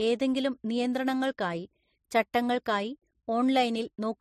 ഏതെങ്കിലും നിയന്ത്രണങ്ങൾക്കായി (ചട്ടങ്ങൾക്കായി) ഓൺലൈനിൽ നോക്കുക.